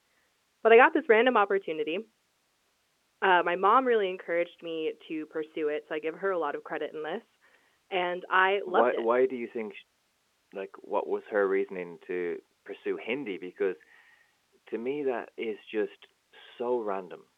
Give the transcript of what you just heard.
But I got this random opportunity uh, my mom really encouraged me to pursue it, so I give her a lot of credit in this, and I loved why, it. Why do you think, like, what was her reasoning to pursue Hindi? Because to me, that is just so random.